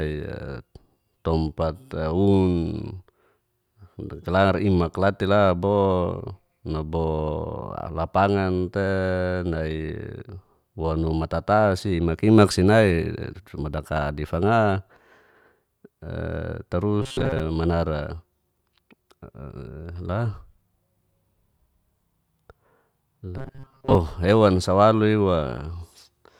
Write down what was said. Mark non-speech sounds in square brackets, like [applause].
nai [hesitation] tompat un langar imak latela bo nabo lapangan te, nai wanu matatsi imak imak si nai cuma daka di fanga [hesitation] hewa sa walu iwa.